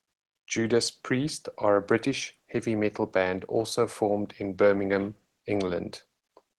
Judas Priest are a British heavy metal band also formed in Birmingham, England.